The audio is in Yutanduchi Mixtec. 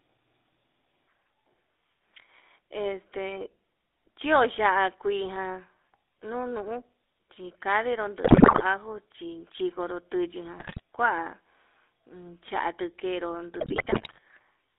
este chio ya'á kuiján nunu chikandiro ndunuu ajo chichikoro tuchi ján kua yatuu kenró ndu ditá.